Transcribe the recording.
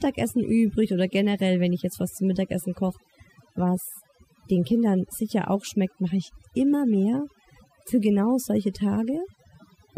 Mittagessen übrig oder generell, wenn ich jetzt was zum Mittagessen koche, was den Kindern sicher auch schmeckt, mache ich immer mehr für genau solche Tage.